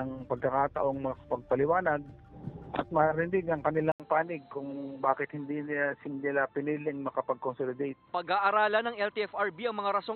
ng pagkakataong makapagpaliwanag at marinig ang kanilang panig kung bakit hindi nila, nila piniling makapag-consolidate. Pag-aaralan ng LTFRB ang mga rasong